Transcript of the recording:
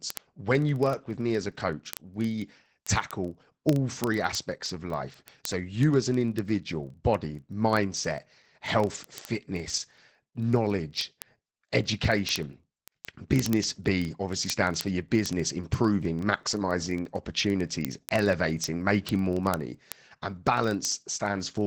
When you work with me as a coach, we tackle all three aspects of life. So, you as an individual, body, mindset, health, fitness, knowledge, education, Business B obviously stands for your business improving, maximizing opportunities, elevating, making more money. And balance stands for